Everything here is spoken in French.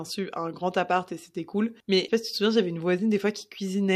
un grand appart et c'était cool. Mais je sais tu te souviens, j'avais une voisine des fois qui cuisinait